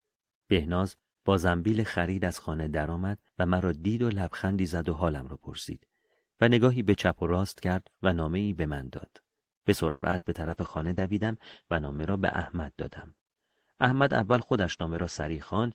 بهناز با زنبیل خرید از خانه درآمد و مرا دید و لبخندی زد و حالم را پرسید و نگاهی به چپ و راست کرد و نامه ای به من داد. به سرعت به طرف خانه دویدم و نامه را به احمد دادم. احمد اول خودش نامه را سریع خواند